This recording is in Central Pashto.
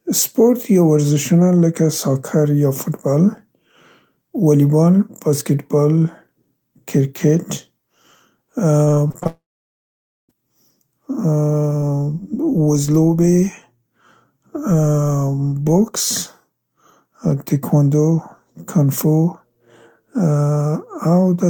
سپورت یا ورزشونه لکه ساکر یا فوتبال، ولیبال، باسکتبال، کرکت، ا، وزلوبې، ا، م، بوکس، تیکواندو، کانفو، ا، او